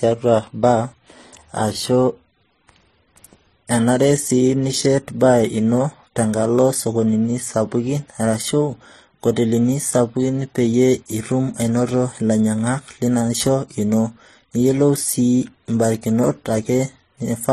tiatua bar ashu enare sii nishet bar ino tenkalo sokonini sapukin orashua nkotelini sapukin peyie itum aionoto ilainyangak lina aisho ino, niyiiolou sii mbarikinot